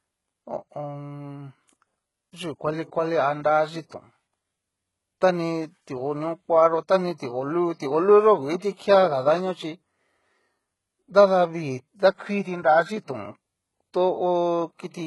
ho o on. yú kuali kuali a nra yitón, ta ni tikoño kua yó ta ni ti kolu, ti kolu ngu kiti kea ga daño chí nradavii dakuiti nra yitón, to ho kiti